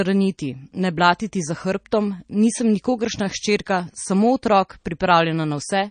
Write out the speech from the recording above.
raniti, ne blatiti za hrbtom, nisem nikogaršnja hčerka, samo otrok, pripravljen na vse,